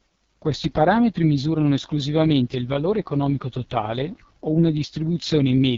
Questi parametri misurano esclusivamente il valore economico totale o una distribuzione media